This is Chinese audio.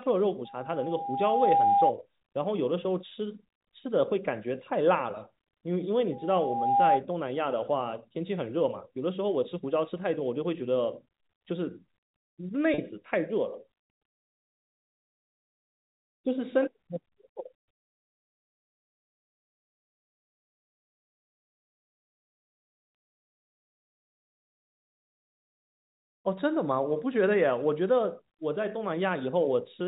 坡的肉骨茶它的那个胡椒味很重，然后有的时候吃吃的会感觉太辣了，因为因为你知道我们在东南亚的话天气很热嘛，有的时候我吃胡椒吃太多，我就会觉得就是内子太热了，就是身。哦，真的吗？我不觉得耶，我觉得我在东南亚以后，我吃